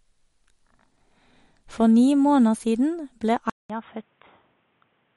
For ni måneder siden ble Aia født.